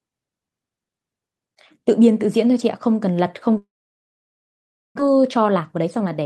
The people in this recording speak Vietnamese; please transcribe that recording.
tự biên tự diễn thôi chị ạ không cần lật không cho lạc vào đấy xong là để